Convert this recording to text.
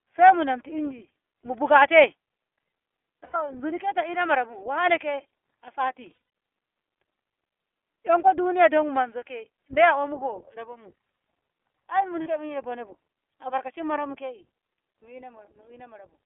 Simu namtu inji mu bugate, to zuni ke a ina marabu wahala ke a sati. 'yanko duniya dan manzo ke dai a omu bo rabonmu, ai muni ke mu'e bonebu albarkaci maramu ke'e mu ina marabu